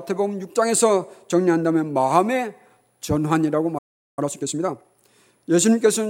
마태복음 6장에서 정리한다면 마음의 전환이라고 말할 수 있겠습니다. 예수님께서는